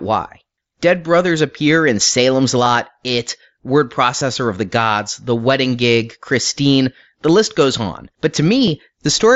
why. Dead brothers appear in Salem's Lot, It, Word Processor of the Gods, The Wedding Gig, Christine, the list goes on. But to me, the story